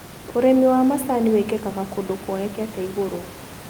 ũrĩmi wa macani wĩkĩkaga kũndũ kuoekete igũrũ.